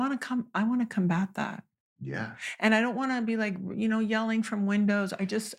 want to come. I want to combat that. Yeah. And I don't want to be like, you know, yelling from windows. I just,